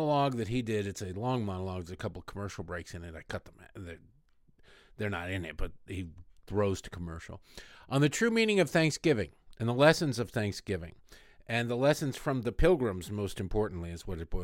monologue that he did. It's a long monologue. There's a couple commercial breaks in it. I cut them. They're, they're not in it, but he throws to commercial on the true meaning of Thanksgiving and the lessons of Thanksgiving and the lessons from the pilgrims. Most importantly, is what it